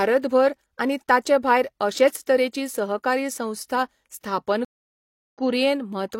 भारतभर आनी ताचेभायर अशेच तरेची सहकारी संस्था स्थापन कुरिएन म्हत्वाचो